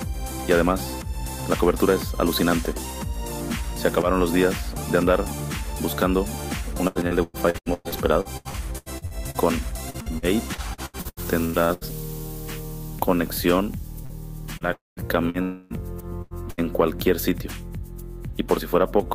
Y además, la cobertura es alucinante acabaron los días de andar buscando una señal de wifi como desesperado. Con Bait tendrás conexión prácticamente en cualquier sitio. Y por si fuera poco,